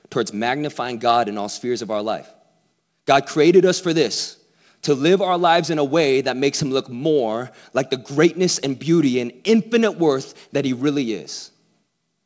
towards magnifying God in all spheres of our life. God created us for this to live our lives in a way that makes Him look more like the greatness and beauty and infinite worth that He really is.